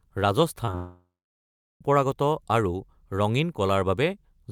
ৰাজস্থান পৰম্পৰাগত আৰু ৰঙীন কলাৰ বাবে